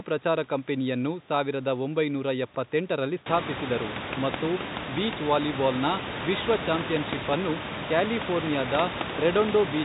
ಪ್ರಚಾರ ಕಂಪನಿಯನ್ನು ಸಾವಿರದ ಒಂಬೈನೂರ ಎಪ್ಪತ್ತೆಂಟರಲ್ಲಿ ಸ್ಥಾಪಿಸಿದರು ಮತ್ತು ಬೀಚ್ ವಾಲಿಬಾಲ್ನ ವಿಶ್ವ ಚಾಂಪಿಯನ್ಶಿಪ್ ಅನ್ನು ಕ್ಯಾಲಿಫೋರ್ನಿಯಾದ ರೆಡೊಂಡೋ